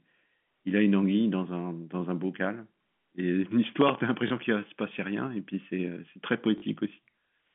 il a une anguille dans un, dans un bocal. Et l'histoire, t'as l'impression qu'il va se passer rien, et puis c'est euh, c'est très poétique aussi.